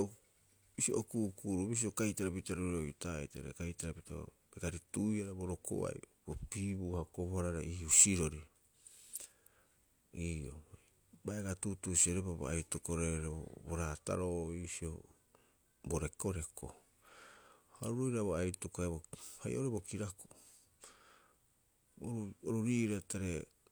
bisio o ku'uku'uruu bisio kaitara pita ruiroeaa oitaa'ita are kaitara pita ta rituiia bo roko'ai bo piibuu a hokobohara oiraarei ii huusirori. Ii'oo bai aga tuutuusi'ereupa bo aitoko oirare oo'ore bo raataro'oo iisio bo rekoreko. Ha oru roira bo aitoka haia bo haia orubo kirako'o. Oru riira tare